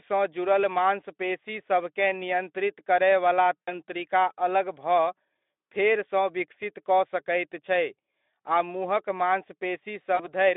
जुड़ल माँसपेशीसभकेँ नियन्त्रित करयवला तन्त्रिका अलग भऽ फेरसँ विकसित कऽ सकैत छै आ मुँहक माँसपेशीसभ धरि